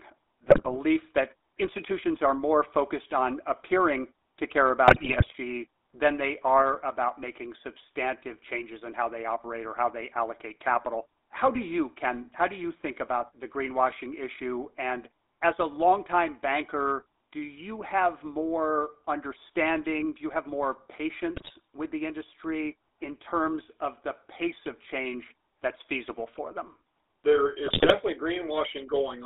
the belief that institutions are more focused on appearing to care about ESG than they are about making substantive changes in how they operate or how they allocate capital. How do you, Ken, how do you think about the greenwashing issue? And as a longtime banker, do you have more understanding? Do you have more patience with the industry in terms of the pace of change that's feasible for them? There is definitely greenwashing going